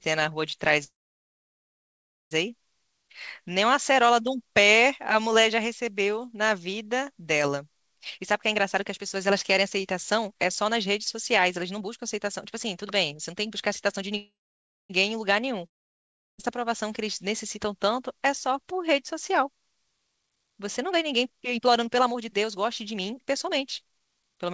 tem na rua de trás aí. Nem uma acerola de um pé a mulher já recebeu na vida dela. E sabe o que é engraçado? Que as pessoas elas querem aceitação é só nas redes sociais, elas não buscam aceitação. Tipo assim, tudo bem, você não tem que buscar aceitação de ninguém em lugar nenhum. essa aprovação que eles necessitam tanto é só por rede social. Você não vê ninguém implorando, pelo amor de Deus, goste de mim pessoalmente. Pelo